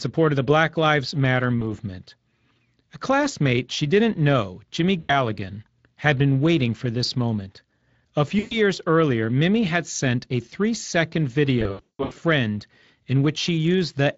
support of the Black Lives Matter movement. A classmate she didn't know, Jimmy Galligan, had been waiting for this moment. A few years earlier, Mimi had sent a three second video to a friend in which she used the